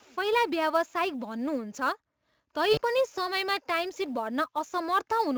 आफैँलाई व्यावसायिक भन्नुहुन्छ तैपनि समयमा टाइमसिट भर्न असमर्थ